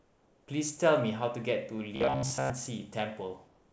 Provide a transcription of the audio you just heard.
please tell me how to get to Leong San See Temple